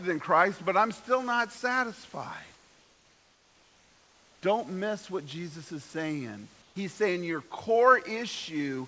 in Christ, but I'm still not satisfied. Don't miss what Jesus is saying. He's saying your core issue